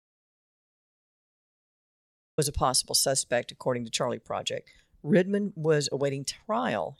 was a possible suspect, according to Charley Project. Redmond was awaiting trial